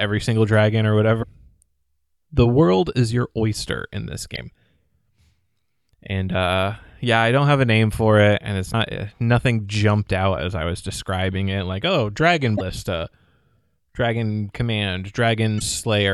every single dragon or whatever. the world is your oyster in this game and uh, yeah, I don't have a name for it, and it's not eh, nothing jumped out as I was describing it, like oh, Dragon Ballista, Dragon Command, Dragon Slayer.